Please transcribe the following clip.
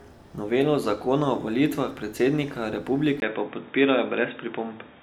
Novelo zakona o volitvah predsednika republike pa podpirajo brez pripomb.